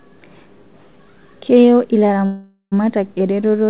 Keyieu ilaramatak ereteto